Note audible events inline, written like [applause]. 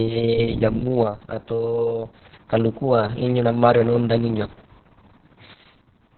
[hesitation] jammua atau kalukua, iya injo na mari naundang injo,